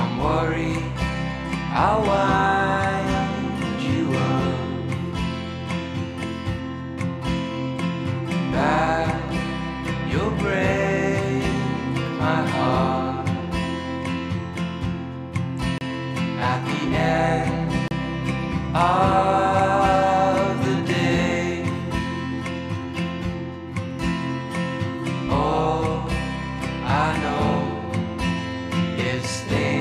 I'll wind you up Back, you'll break my heart At the end of